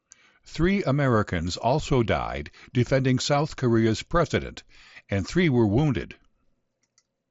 Three Americans also died defending South Korea's president, and three were wounded.